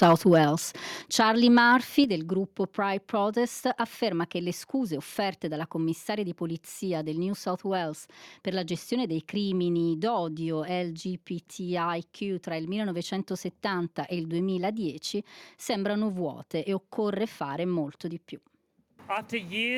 South Wales. Charlie Murphy del gruppo Pride Protest afferma che le scuse offerte dalla commissaria di polizia del New South Wales per la gestione dei crimini d'odio LGBTIQ tra il 1970 e il 2010 sembrano vuote e occorre fare molto di più. After years